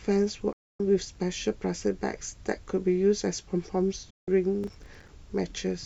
fans were with special plastic bags that could be used as pom poms during matches